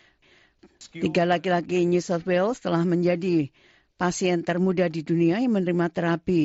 Tiga laki-laki New South Wales telah menjadi pasien termuda di dunia yang menerima terapi